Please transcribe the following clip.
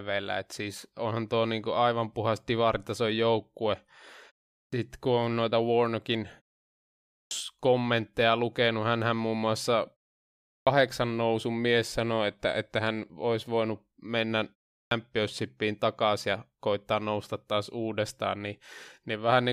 ilveellä, että siis onhan tuo niin kuin aivan puhas divaritason joukkue. Sitten kun on noita Warnokin kommentteja lukenut, hän muun muassa kahdeksan nousun mies sanoi, että, että hän olisi voinut mennä championshipiin takaisin ja koittaa nousta taas uudestaan, niin, niin vähän niin